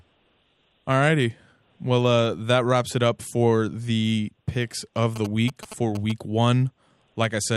All righty. Well, uh, that wraps it up for the picks of the week for week one. Like I said